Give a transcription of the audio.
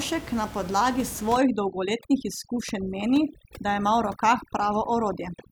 na podlagi svojih dolgoletnih izkušen meni, da ima v rokah pravo orodje.